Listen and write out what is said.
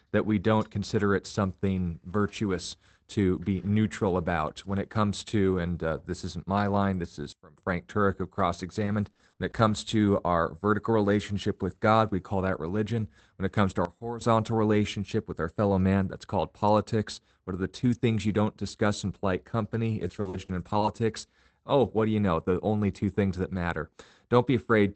that we don't consider it something virtuous to be neutral about. When it comes to, and uh, this isn't my line, this is from Frank Turek of Cross Examined. When it comes to our vertical relationship with God, we call that religion. When it comes to our horizontal relationship with our fellow man, that's called politics. What are the two things you don't discuss in polite company? It's religion and politics. Oh, what do you know? The only two things that matter. Don't be afraid